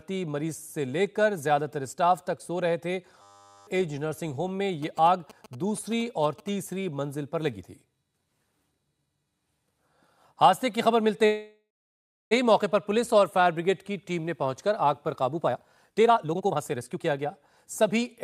भर्ती मरीज से लेकर ज्यादातर स्टाफ तक सो रहे थे एज नर्सिंग होम में ये आग दूसरी और तीसरी मंजिल पर लगी थी हादसे की खबर मिलते ही मौके पर पुलिस और फायर ब्रिगेड की टीम ने पहुंचकर आग पर काबू पाया तेरह लोगों को वहां से रेस्क्यू किया गया सभी